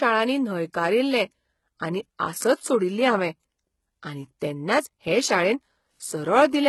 शाळांनी न्हयकारिल्लें आनी आसच सोडिल्ली हावें, आनी तेन्नाच हे शाळेन सरळ दिलें